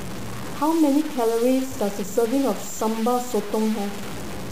how many calories does a serving of Sambal Sotong have